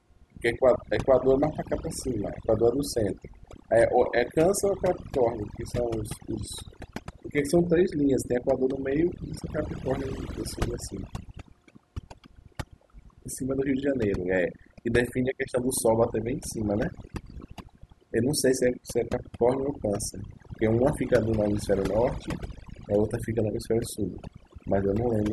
Porque Equa- Equador é mais para cá para cima. Equador é do centro. É, ou- é Câncer ou é Capricórnio, que são os, os. Porque são três linhas. Tem Equador no meio, Câncer e Capricórnio no- assim, assim, em cima do Rio de Janeiro. É, que define a questão do Sol bater bem em cima, né? Eu não sei se é, se é Capricórnio ou Câncer, porque uma fica no hemisfério norte e a outra fica no hemisfério sul, mas eu não lembro